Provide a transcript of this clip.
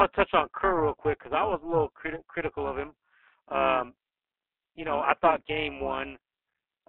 to touch on Kerr real quick because I was a little crit- critical of him. Um, you know, I thought game one